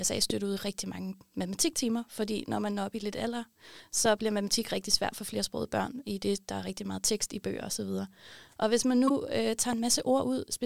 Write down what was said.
DSA-støttet ud i rigtig mange matematiktimer, fordi når man når op i lidt alder, så bliver matematik rigtig svært for flersprogede børn, i det, der er rigtig meget tekst i bøger osv. Og, og hvis man nu øh, tager en masse ord ud,